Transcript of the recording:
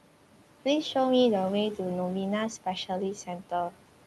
please show me the way to Novena Specialist Centre